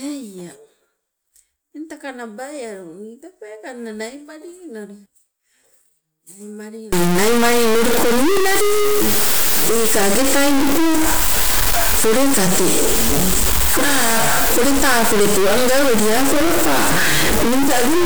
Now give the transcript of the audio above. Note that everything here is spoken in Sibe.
nee ia eng teka nabai alu, nii tee peekanna naimalili noli, naimalili noli. Naimalili noliko ninali teika agetaingpo pole ka te pola apu- poleta apuletu ang gaweli apa lopa nii ka age